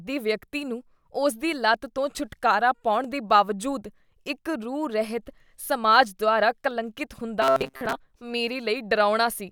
ਆਦੀ ਵਿਅਕਤੀ ਨੂੰ ਉਸਦੀ ਲਤ ਤੋਂ ਛੁਟਕਰਵਾ ਪਾਉਣ ਦੇ ਬਾਵਜੂਦ ਇੱਕ ਰੂਹ ਰਹਿਤ ਸਮਾਜ ਦੁਆਰਾ ਕਲੰਕਿਤ ਹੁੰਦਾ ਵੇਖਣਾ ਮੇਰੇ ਲਈ ਡਰਾਉਣਾ ਸੀ